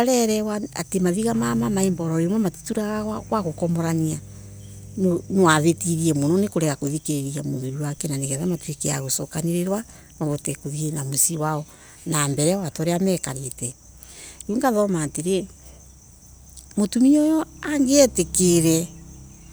ndaranyita uguo niwavitirie muno kurega kuthikiriria muthuri wake na nigetha matuike a gucokanariria mavote kuthie na mbele na mucii na mbele nie ngathoma atiri mutumia uyu angetikire